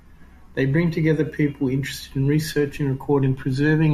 They bring together people interested in researching, recording, preserving